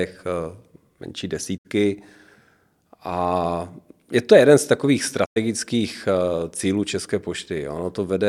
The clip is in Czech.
menší desítky a je to jeden z takových strategických eh, cílů České pošty. Ono to